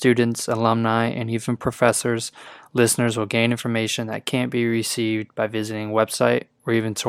students, alumni, and even professors, listeners will gain information that can't be received by visiting a website or even